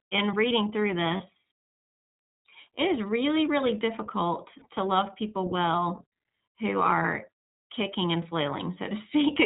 in reading through this, it is really, really difficult to love people well who are kicking and flailing, so to speak,